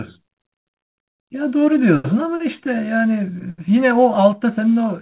diyorsun. Ya doğru diyorsun ama işte yani yine o altta senin o